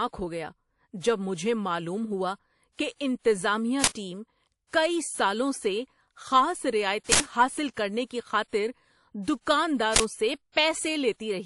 ہو گیا جب مجھے معلوم ہوا کہ انتظامیہ ٹیم کئی سالوں سے خاص رعایتیں حاصل کرنے کی خاطر دکانداروں سے پیسے لیتی رہی